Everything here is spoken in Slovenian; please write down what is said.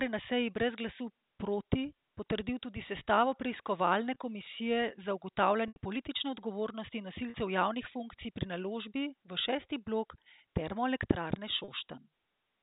je na seji brez glasu proti potrdil tudi sestavo preiskovalne komisije za ugotavljanje politične odgovornosti nosilcev javnih funkcij pri naložbi v šesti blok Termoelektrarne Šoštanj.